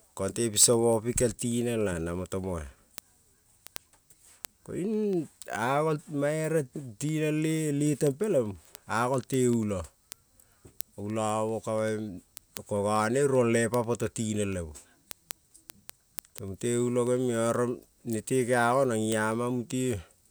kong te pisomo ima ke tinela koing agol mane kere tinel teten pelen a gol te ulo. Ulo ka bai e ko none ruoine pa poto tinel lemo ko mute ulo gemine oro nete ke ra gonon iama nete,